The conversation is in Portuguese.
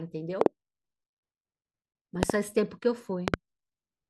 entendeu? Mas faz tempo que eu fui.